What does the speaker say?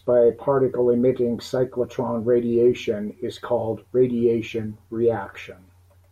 by a particle emitting cyclotron radiation is called radiation reaction.